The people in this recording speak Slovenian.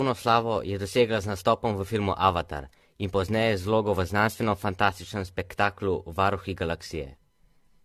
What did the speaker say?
slavo je dosegla z nastopom v filmu Avatar in pozneje z vlogo v znanstvenofantastičnem spektaklu Varuhi galaksije.